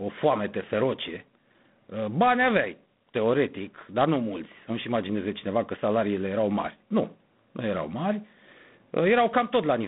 o de feroce. Uh, bani aveai, teoretic, dar nu mulți. Să nu-și imagineze cineva că salariile erau mari. Nu, nu erau mari. Uh, erau cam tot la